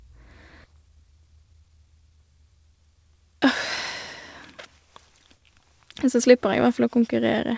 Så slipper jeg i hvert fall å konkurrere.